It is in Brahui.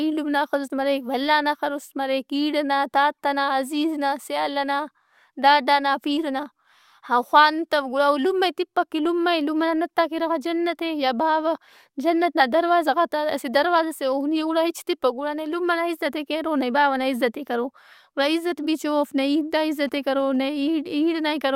ایلم نا اخسوس مریک۔ بھلا نا اخروس مریک۔ اِیڑ ئنا، تاتہ نا، عزیز نا، سیال ئنا، ڈاڈا نا پیرہ نا۔ ہا خوانتوگڑا اولمہ ئے تپک کہ لمہ اے۔ لمہ نا نتّ آ کیرغ آن جنت اے۔ یا باوہ جنت نا دروازہ غات آ اسہ دروازہ سے۔ نی اوڑا ہچ تپک۔ گڑا نئے لمہ نا عزت ئے کرو نئے باوہ نا عزت ئے کرو۔ گڑا عزت بھی چوف۔ نئے اِیِنت آ عزت ئے کرو، نئے اِیڑ ایڑ نائے کرو